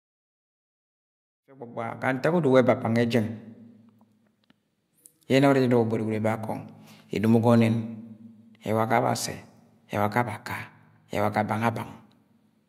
ǫnęm nwẹ ẹfẹ ẹbaba ga ntak odo wa ẹbaba nge jẹng yẹ ẹna ware nọrọ gbogbori gwud iba akọng edomo ga ọnẹn ẹwa sa wa Ase, ewa ga ba aka, ẹwa ga ga bang a bang,